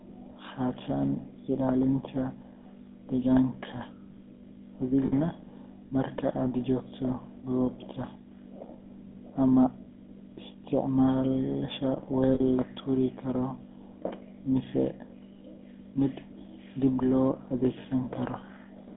qaataan ilaalinta deegaanka. Adiguna marka aad joogto goobta, ma isticmaashaa weel la tuuri karo mise mid dib loo adeegsan karo.